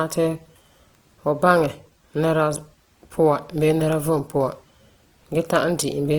nara fu baŋɛ nɛra puan bii nɛra vom puan ge ta'am di bii